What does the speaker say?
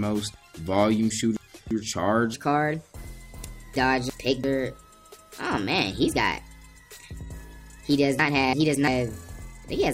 most. Volume shooter, charge card, pick dodger. Oh man, he's got. He does. He does not have. I think he has